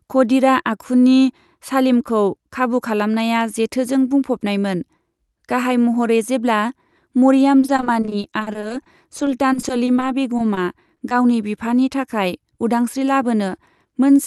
खदिरा आखुनि सालिमखौ खाबु खालामनाया जेथोजों बुंफबनायमोन, गाहाय महरै जेब्ला मरियाम जामानी आरो सुल्तान सलीमा बेगमआ गावनि बिफानि थाखाय उदांस्री लाबोनो मोनसेबो